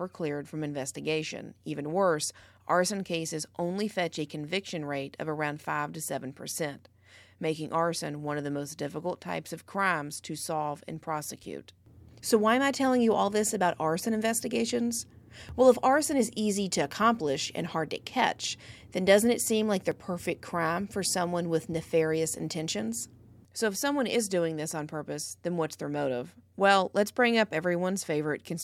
cleared from investigation. Even worse, arson cases only fetch a conviction rate of around 5 to 7 percent, making arson one of the most difficult types of crimes to solve and prosecute. So, why am I telling you all this about arson investigations? Well, if arson is easy to accomplish and hard to catch, then doesn't it seem like the perfect crime for someone with nefarious intentions? So, if someone is doing this on purpose, then what's their motive? Well, let's bring up everyone's favorite